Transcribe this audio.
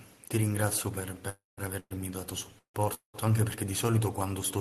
Ti ringrazio per, per avermi dato supporto, anche perché di solito quando sto